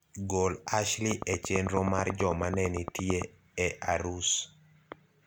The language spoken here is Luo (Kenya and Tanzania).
gol Ashley e chenro mar joma nenitie e arus